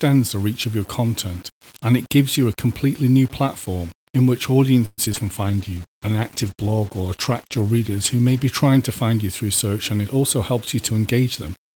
extends the reach of your content and it gives you a completely new platform in which audiences can find you. An active blog will attract your readers who may be trying to find you through search and it also helps you to engage them